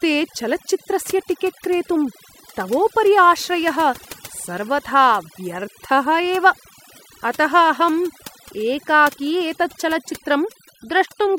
चलच्चित्रस्य टिकेट् क्रेतुं तवोपरि आश्रयः सर्वथा व्यर्थः एव, अतः अहम् एकाकी एतत् चलच्चित्रं द्रष्टुं